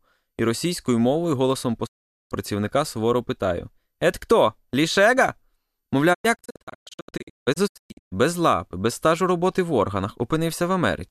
і російською мовою голосом працівника суворо питаю: «Ет хто? Лішега? Мовляв, як це так, що ти без освіти, без лапи, без стажу роботи в органах опинився в Америці?